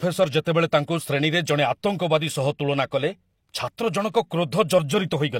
Professor ଯେତେବେଳେ ତାଙ୍କୁ ଶ୍ରେଣୀରେ ଜଣେ ଆତଙ୍କବାଦୀ ସହ ତୁଳନା କଲେ, ଛାତ୍ର ଜଣକ କ୍ରୋଧ ଜର୍ଜରିତ ହୋଇଥିଲେ।